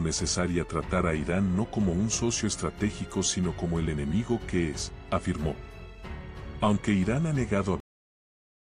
necesaria tratar a Irán no como un socio estratégico sino como el enemigo que es, afirmó. Aunque Irán ha negado haber